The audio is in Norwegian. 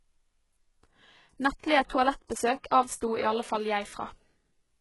Nattlige toalettbesøk avsto i alle fall jeg fra.